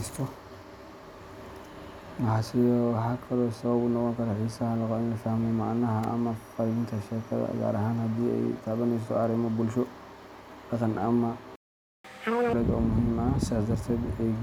dhegeysto. Waxaa kaloo sabab u noqon kara xiisaha loo qabo in la fahmo macnaha ama fariinta sheekada, gaar ahaan haddii ay taabaneyso arrimo bulsho, dhaqan, ama xaalado nololeed oo muhiim ah. Sidaas darteed,